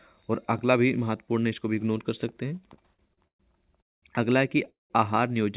और अगला भी महत्वपूर्ण है इसको भी इग्नोर कर सकते हैं अगला है कि आहार नियोजन